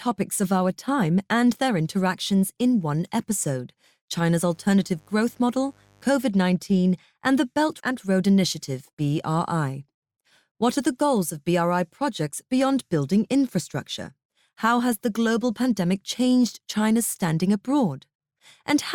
topics of our time and their interactions in one episode China's alternative growth model, COVID 19, and the Belt and Road Initiative, BRI. What are the goals of BRI projects beyond building infrastructure? How has the global pandemic changed China's standing abroad? And how